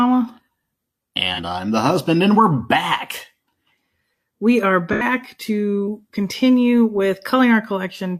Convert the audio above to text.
Mama. And I'm the husband, and we're back. We are back to continue with Culling Our Collection